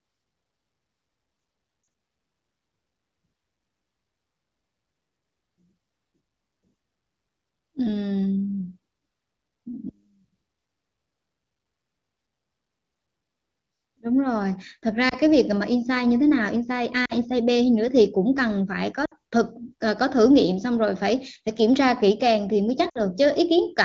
Ừm, Đúng rồi. Thật ra cái việc mà insight như thế nào, insight A, insight B hay nữa thì cũng cần phải có thực ờ, có thử nghiệm xong rồi phải phải kiểm tra kỹ càng thì mới chắc được chứ ý kiến